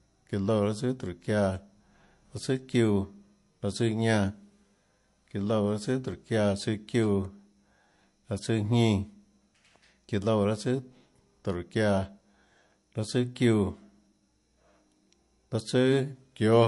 iã loúã raâ tsùà tóhåçiáã tsùâ çiúã, raâ tsùâ ñánã, iã loúã raâ tsùà tóhåçiáã tsùâ çiúã raâ tsùâ jñínã, iã loúã raâ tsùà tóhåçiáã raâ tsùâ çiúã raâ tsùà çióâ,